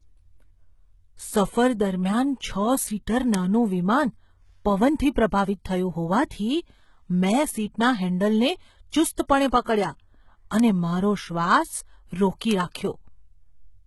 સફર દરમિયાન છ સીટર નાનું વિમાન પવનથી પ્રભાવિત થયું હોવાથી મેં સીટનાં હેન્ડલને ચુસ્તપણે પકડ્યાં અને મારો શ્વાસ રોકી રાખ્યો.